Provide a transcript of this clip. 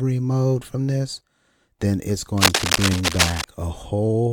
mode from this, then it's going to bring back a whole